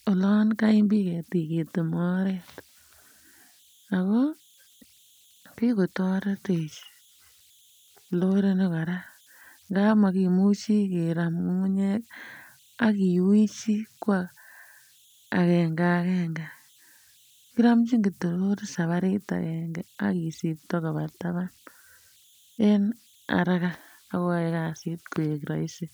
oloon kaimbiik ketik keteme oret ago kikotoretech lorit ni koraa nda Yan makimuchi keram kung'unyek ak kiwichi kwa agenge agenge kiromchin kityo lorit sabatit agenge ak Kisibto koba taban en haraka ak koyai kazit koek rahisi